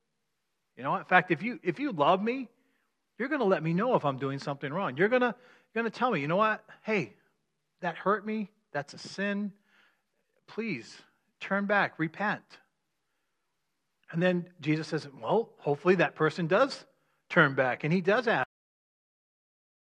You know, in fact, if you, if you love me, you're going to let me know if I'm doing something wrong. You're going to, you're going to tell me, you know what? Hey, that hurt me. That's a sin please turn back, repent. And then Jesus says, well, hopefully that person does turn back and he does ask